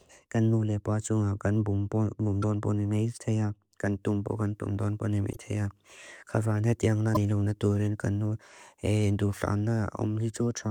kan nu lepa chunga, kan bumbon, bumbon poni maiz tea, kan tumpo, kan tumpon poni maiz tea. Kavaan hei tiang nda neilu na durin kan nu, hei ndu'u thana, a'om lozoa tra